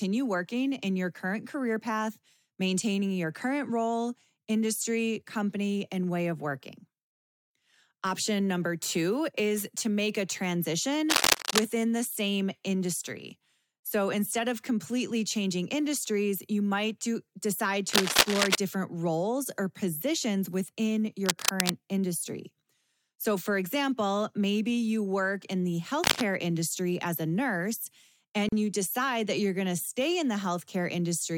working in your current career path, maintaining your current role, industry, company, and way of working. Option number two is to make a transition within the same industry. So instead of completely changing industries, you might do, decide to explore different roles or positions within your current industry. So, for example, maybe you work in the healthcare industry as a nurse and you decide that you're going to stay in the healthcare industry